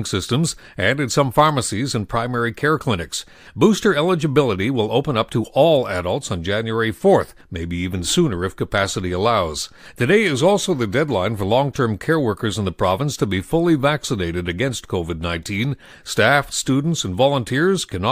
systems and at some pharmacies and primary care clinics. Booster eligibility will open up to all adults on January 4th, maybe even sooner if capacity allows. Today is also the deadline for long term care workers in the province to be fully vaccinated against COVID 19. Staff, students, and volunteers cannot